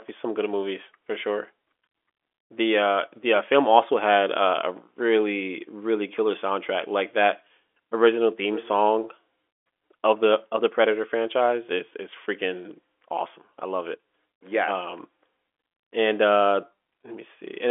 some good movies for sure. The uh the uh, film also had uh, a really really killer soundtrack. Like that original theme song of the of the Predator franchise is is freaking awesome. I love it. Yes. Um and uh let me see. And